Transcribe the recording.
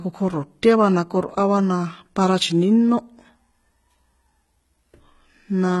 kokjo to̱té va na kokjo rꞌua va na para chji̱nínó, na